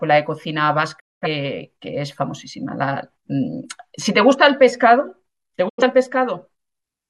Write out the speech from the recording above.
escuela de cocina vasca que, que es famosísima. La- mm, si te gusta el pescado, ¿te gusta el pescado?